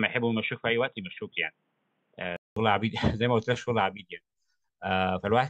يحبوا يمشوك في اي وقت يمشوك يعني آه شغل عبيد زي ما قلت لك شغل عبيد يعني آه فالواحد